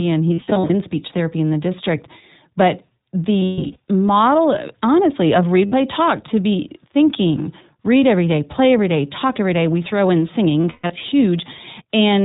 and he's still in speech therapy in the district. But the model, honestly, of read play talk to be thinking, read every day, play every day, talk every day. We throw in singing because that's huge. And